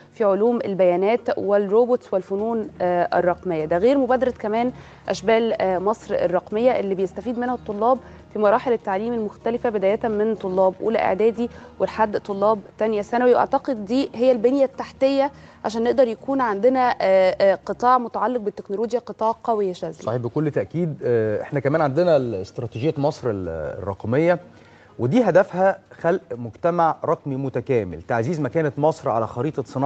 في علوم البيانات والروبوتس والفنون آه، الرقميه ده غير مبادره كمان اشبال آه، مصر الرقميه اللي بيستفيد منها الطلاب في مراحل التعليم المختلفه بدايه من طلاب اولى اعدادي ولحد طلاب ثانيه ثانوي واعتقد دي هي البنيه التحتيه عشان نقدر يكون عندنا آه، قطاع متعلق بالتكنولوجيا قطاع قوي يا شاذلي صحيح بكل تاكيد احنا كمان عندنا الاستراتيجيه مصر الرقمية ودي هدفها خلق مجتمع رقمي متكامل تعزيز مكانة مصر على خريطة صناعة